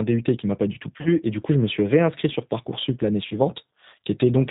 un DUT qui m'a pas du tout plu et du coup je me suis réinscrit sur Parcoursup l'année suivante, qui était donc